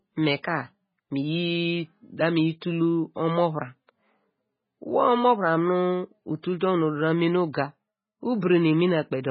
me ka me. yi da mi yi tul omovuram wor omovuram nu utul te okunu uda mene uga, uberene mina kpe